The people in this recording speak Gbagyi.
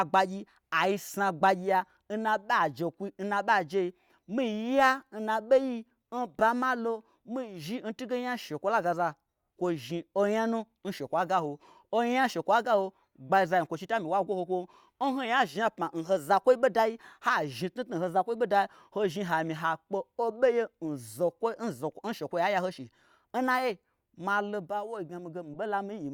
gbagyi ai sna gbagyi ya n na aɓoajekwui n na aɓoajei. mii ya n na aɓei n ɓa malo mii zhi n tunge onya n shekwo la gaza kwoi zhni onya nu n shekwoa gaho. o nya n shekwoa gaho. o nya n shekwoa gaho gbagyizanyikwochi tami wa gwoho kwom n hoinya zhniapma n ho zakwoi ɓodai ha zhni tnutnu n ho zakwoi ɓodai ho zhni ha mi ha kpe oboye n zokwoi n shekwoyia ya hoshi. N naiye malo ɓa woin gnami ge mi ɓei la mi-i yi mi